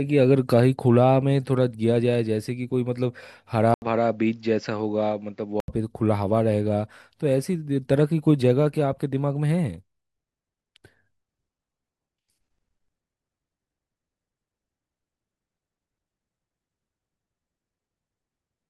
कि अगर कहीं खुला में थोड़ा गया जाए जैसे कि कोई मतलब हरा भरा बीच जैसा होगा मतलब वहाँ पे खुला हवा रहेगा तो ऐसी दे- तरह की कोई जगह क्या आपके दिमाग में है